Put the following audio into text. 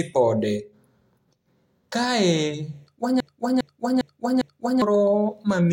sipode. Kae wanyalo moro